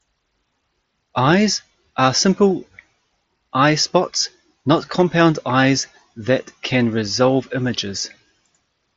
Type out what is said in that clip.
Eyes are simple eyespots, not compound eyes that can resolve images.